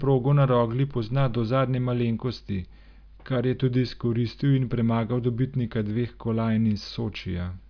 progo na Rogli pozna do zadnje malenkosti, kar je tudi izkoristil in premagal dobitnika dveh kolajn iz Sočija.